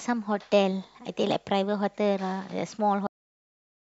some hotel I think like private hotel ah like small